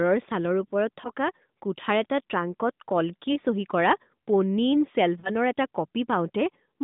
ঘৰৰ চালৰ ওপৰত থকা কোঠাৰ এটা ট্ৰাংকত কল্কিয়ে চহী কৰা পোন্নিয়িন ছেলভানৰ এটা কপি পাওঁতে